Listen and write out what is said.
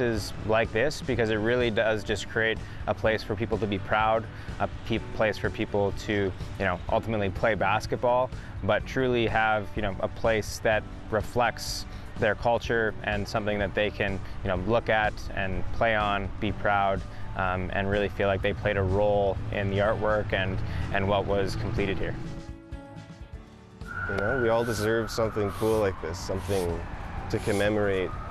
like this because it really does just create a place for people to be proud, a place for people to you know ultimately play basketball, but truly have you know a place that reflects their culture and something that they can you know look at and play on, be proud um, and really feel like they played a role in the artwork and, and what was completed here. You know, we all deserve something cool like this, something to commemorate